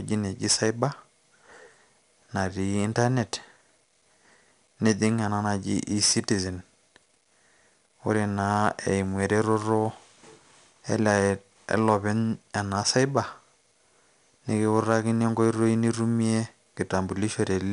neji cyber natii internet nijing ena naji e citizen ore naa eimu eretoto ele openy ena cyber nikiutakini enkoitoi nitumie kitambulisho